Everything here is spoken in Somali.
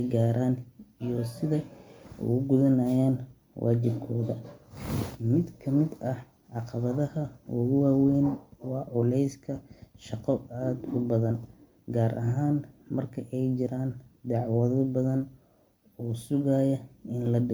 mid kamid ah waa culeeska shaqa badan,